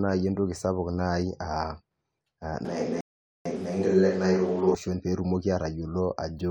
nai entoki sapuk neaku aa nakintelek nai teleosho na ekindim ajo